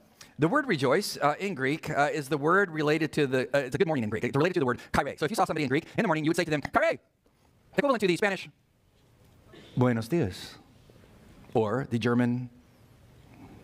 the word rejoice uh, in Greek uh, is the word related to the, uh, it's a good morning in Greek. It's related to the word kaire. So if you saw somebody in Greek in the morning, you would say to them, kaire, equivalent to the Spanish, buenos dias, or the German,